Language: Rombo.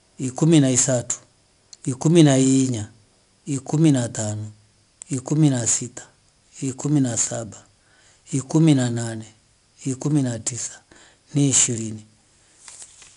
ikumi na isatu, ikumi na iinya, ikumi na tano, ikumi na sita, ikumi na saba, ikumi na nane, ikumi na tisi, nishirini